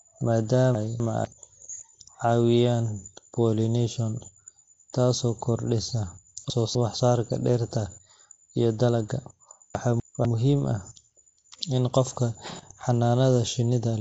maadaama ay caawiyaan pollination taasoo kordhisa waxsoosaarka dhirta iyo dalagga. Waxaa muhiim ah in qofka xanaanada shinnida